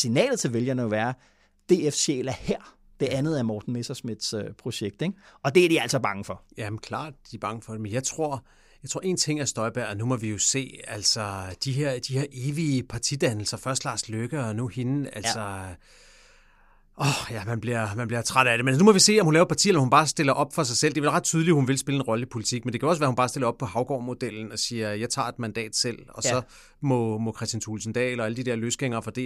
signalet til vælgerne jo være, DF sjæl er her. Det andet er Morten Messersmiths øh, projekt, ikke? Og det er de altså bange for. Jamen klart, de er bange for det, men jeg tror, jeg tror en ting er Støjberg, og nu må vi jo se, altså de her, de her evige partidannelser, først Lars Løkke og nu hende, altså... Ja Åh, oh, ja, man bliver, man bliver træt af det. Men altså, nu må vi se, om hun laver parti, eller hun bare stiller op for sig selv. Det er vel ret tydeligt, at hun vil spille en rolle i politik, men det kan også være, at hun bare stiller op på Havgård-modellen og siger, jeg tager et mandat selv, og ja. så må, må Christian Thulsen Dahl og alle de der løsgængere fra DF,